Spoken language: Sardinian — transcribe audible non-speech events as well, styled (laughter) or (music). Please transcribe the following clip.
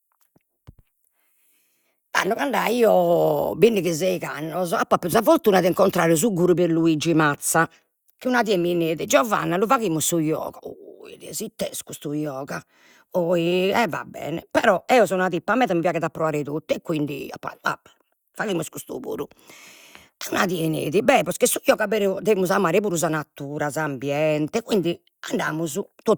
Tando cando aio bindighi seigh'annos ap'appidu sa fortuna de incontrare su guru Pierluigi Mazza, chi una die mi neit, Giovanna lu faghimus su yoga, (hesitation) nesi it'est custu yoga, (hesitation) e va bene, però eo so una tipa, meda, mi piaghet a proare totu, e quindi apo (hesitation) va bè, faghimus custu puru, (unintelligible) una die neit, bè posca de su yoga (unintelligible) devimus amare puru sa natura, s'ambiente e quindi andamus totu